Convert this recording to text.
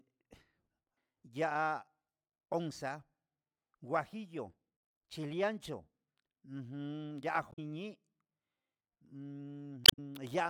ya'a onza huajillo chile ancho ujun ya'á ngui ñií, ujun ya'á